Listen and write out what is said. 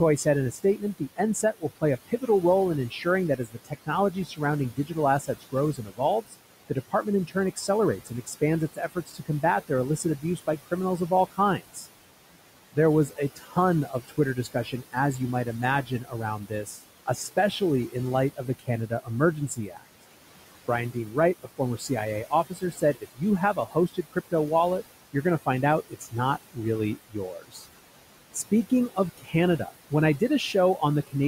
Choi said in a statement the NCET will play a pivotal role in ensuring that as the technology surrounding digital assets grows and evolves, the department in turn accelerates and expands its efforts to combat their illicit abuse by criminals of all kinds. There was a ton of Twitter discussion, as you might imagine, around this, especially in light of the Canada Emergency Act. Bryan Dean Wright, a former CIA officer, said if you have a hosted crypto wallet, you're going to find out it's not really yours. Speaking of Canada, when I did a show on the